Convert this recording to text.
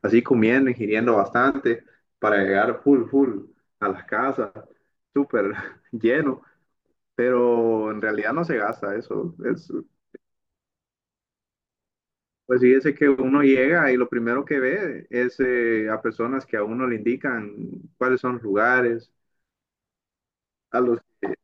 Así comiendo, ingiriendo bastante para llegar full, full a las casas, súper lleno, pero en realidad no se gasta eso. Es, pues fíjese que uno llega y lo primero que ve es eh, a personas que a uno le indican cuáles son los lugares, a los,